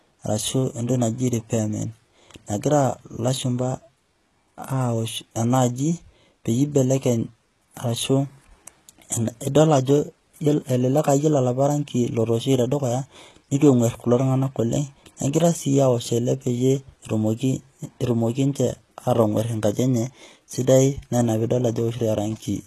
arashu entoki naji repairment nagira ilashumpa aaosh enaji peyie ibelekeny arashu idol ajo elelek aa iyiolo oloopa ranki lotoosho tedukuya netu eng'warr kulo tung'anak oleng negira sii aosh ele peyie etumoki ninche atang'warr enkaji enye sidai naa ina piidol ajo eoshitoi oranki